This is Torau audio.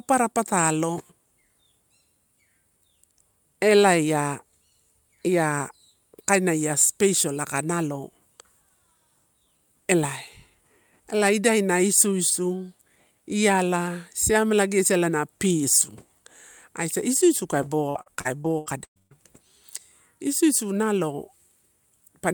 papara patalo, elai ia, ia kaina ia special aka nalo elaee, ela ida na isuisu, iala siamela gesi ela na pisu. Aisa isuisu ka bo, ka bo kadekia, isuisu nalo